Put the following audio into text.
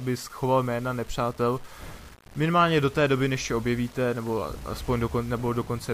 aby schoval jména nepřátel, Minimálně do té doby, než je objevíte, nebo aspoň do, kon nebo do konce